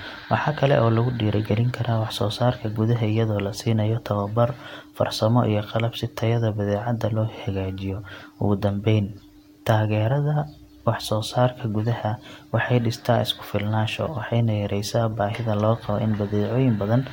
Waxaa kale oo lagu dhiirrigelin karaa wax soo saarka gudaha iyadoo la siinayo tababaro farsamo iyo qalab si tayada badeecada loo hagaajiyo. Ugu dambayn, taageerada wax soo saarka gudaha waxay dhistaa isku filnaansho, waxayna yareysaa baahida loo qabo in badeecooyin badan